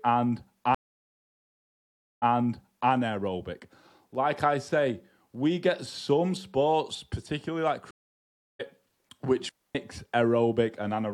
and anaerobic. Like I say, we get some sports, particularly like which mix aerobic and